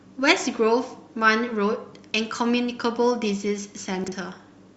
West Grove Marne Road and Communicable Disease Centre